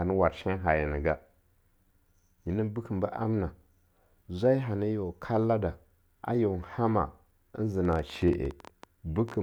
hane war shenhaye nega, nyina bekimbo amna, zwai hani yeo kallada a yeon hama ze na'a she-eh,